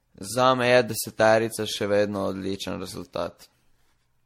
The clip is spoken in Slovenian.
Zame je deseterica še vedno odličen rezultat.